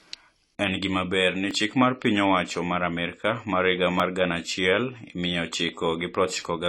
En gimaber ni chik mar piny owacho ma Amerka ma higa mar gana achiel mia ochiko gi prochiko ga